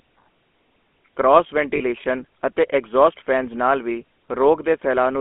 cross ventilation ਅਤੇ exhaust fans ਨਾਲ ਵੀ ਰੋਗ ਦੇ ਫੈਲਾਅ ਨੂੰ